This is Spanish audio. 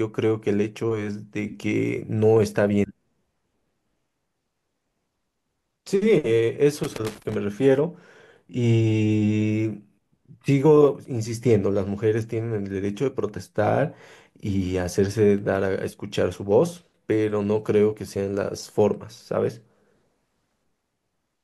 yo creo que el hecho es de que no está bien. Sí, eh, eso es a lo que me refiero. Y sigo insistiendo, las mujeres tienen el derecho de protestar y hacerse dar a escuchar su voz, pero no creo que sean las formas, ¿sabes?